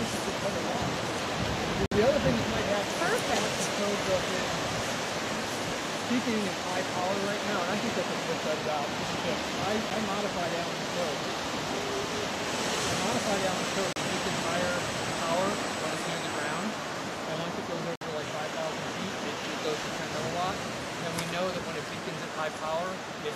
wish it would come along. The other thing you might have Perfect. is speaking at high power right now, and I think that's what that about. I, I modified Alan's code. I modified Alan's code to make it higher power when it's near the ground. And once it goes over like 5,000 feet, it, it goes to 10 milliwatts. And we know that when it beacons at high power, it